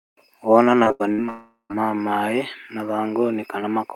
Wonanagio nĩ ma maaĩ mathangũinĩ kana